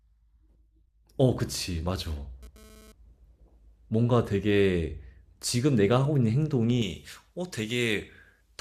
어, 그치, 맞아. 뭔가 되게 지금 내가 하고 있는 행동이 어 되게